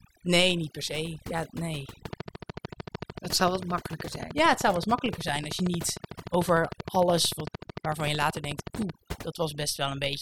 Nee, niet per se. Ja, nee. Het zou wat makkelijker zijn. Ja, het zou wat makkelijker zijn als je niet over alles wat, waarvan je later denkt, oeh, dat was best wel een beetje,